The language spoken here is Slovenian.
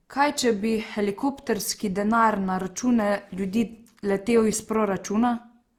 Kaj če bi helikopterski denar na račune ljudi letel iz proračuna?